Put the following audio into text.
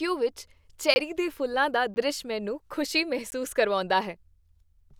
ਵਿੱਚ ਚੈਰੀ ਦੇ ਫੁੱਲਾਂ ਦਾ ਦ੍ਰਿਸ਼ ਮੈਨੂੰ ਖੁਸ਼ੀ ਮਹਿਸੂਸ ਕਰਵਾਉਂਦਾ ਹੈ।